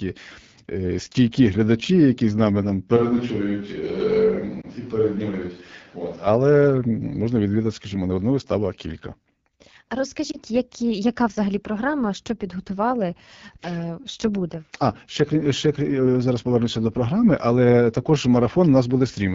стійкі глядачі, які з нами нам переночують і переднюють. От, але можна відвідати, скажімо, не одну виставу, а кілька. Розкажіть, які яка взагалі програма, що підготували, е, що буде? А ще крім ще е, зараз повернуся до програми, але також марафон у нас буде стрімитися.